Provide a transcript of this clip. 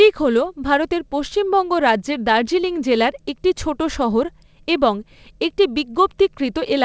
হল ভারতের পশ্চিমবঙ্গ রাজ্যের দার্জিলিং জেলার একটি ছোট শহর এবং একটি বিজ্ঞপ্তিকৃত